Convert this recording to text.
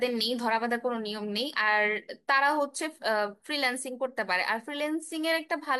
নেই ধরা বাঁধার কোনো নিয়ম নেই আর তারা হচ্ছে ফ্রিল্যান্সিং করতে পারে আর ফ্রিল্যান্সিং এর একটা ভালো